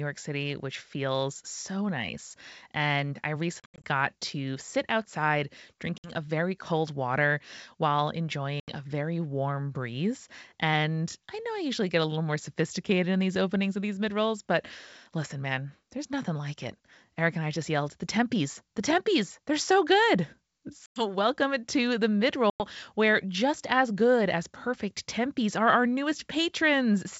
York City, which feels so nice. And I recently got to sit outside drinking a very cold water while enjoying a very warm breeze. And I know I usually get a little more sophisticated in these openings of these mid rolls, but listen, man, there's nothing like it. Eric and I just yelled, The Tempies, the Tempies, they're so good. So, welcome to the midroll, where just as good as perfect Tempies are our newest patrons